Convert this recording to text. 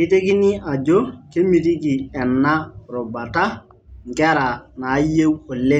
Keitekini ajo kemitiki ena rubata nkera naayeu oleng'